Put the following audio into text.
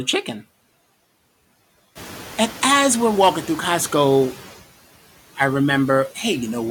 chicken? And as we're walking through Costco, I remember, hey, you know